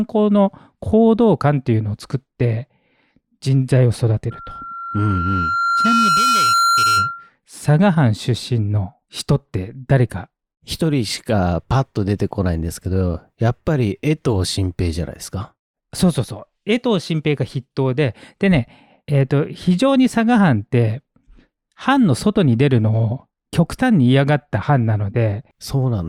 行の行動感っていうのを作って人材を育てると。うんうん、ちなみに文吾が知ってる佐賀藩出身の人って誰か一人しかパッと出てこないんですけど、やっぱり江藤新平じゃないですか。そうそうそう。江藤新平が筆頭で、でね、えっ、ー、と、非常に佐賀藩って藩の外に出るのを極端に嫌がった藩なのでそうなん